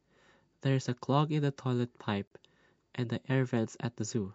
there is A clog in the Toilet Pipe and the air Vents at the Zoo